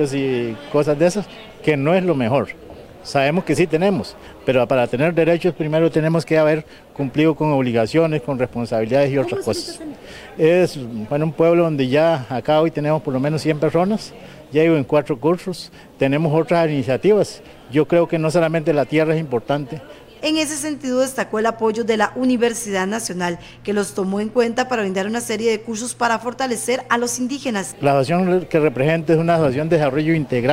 y cosas de esas, que no es lo mejor. Sabemos que sí tenemos, pero para tener derechos primero tenemos que haber cumplido con obligaciones, con responsabilidades y otras cosas. Es bueno, un pueblo donde ya acá hoy tenemos por lo menos 100 personas, ya llevo en cuatro cursos, tenemos otras iniciativas. Yo creo que no solamente la tierra es importante, en ese sentido destacó el apoyo de la Universidad Nacional, que los tomó en cuenta para brindar una serie de cursos para fortalecer a los indígenas. La asociación que representa es una asociación de desarrollo integral,